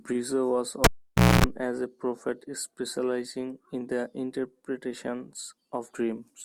Brizo was as a prophet specializing in the interpretation of dreams.